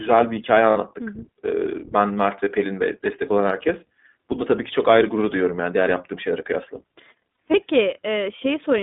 güzel bir hikaye anlattık. Hı hı. E, ben, Mert ve Pelin ve destek olan herkes. Bunda tabii ki çok ayrı gurur duyuyorum yani diğer yaptığım şeylere kıyasla. Peki e, şey sorayım